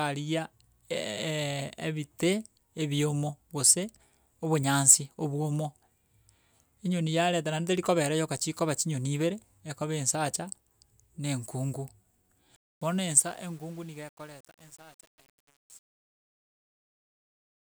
eekorarigia ebite ebiomo, gose obonyansi obwomo, enyoni yareta naende terikoba ere yoka chikoba chinyoni ibere, ekoba ensacha na enkungu. Bono ensa enkungu niga ekoreta ensacha, ero niga egosiba, yagenda